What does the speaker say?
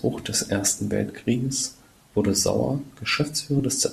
des Ersten Weltkriegs wurde Sauer Geschäftsführer des